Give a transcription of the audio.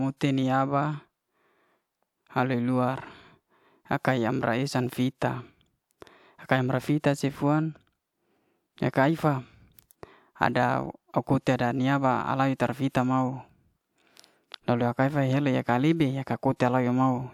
mute ni'a ba haleluar hakayam raem yaesam fita, ak'ayam rafita cefuan aka'ifa ada akur tada nia'fa alai tara fit mau to lo kafa hele ya'kalibi, ya ka kota ya'lamau